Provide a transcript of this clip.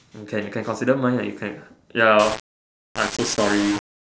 you can you can consider mine ah you can ya I'm so sorry